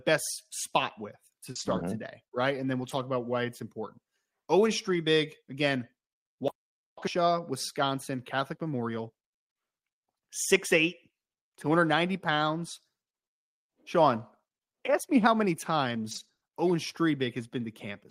best spot with to start mm-hmm. today, right? And then we'll talk about why it's important. Owen Strebig again, Waukesha, Wisconsin Catholic Memorial, 6'8", 290 pounds. Sean, ask me how many times Owen Strebig has been to campus.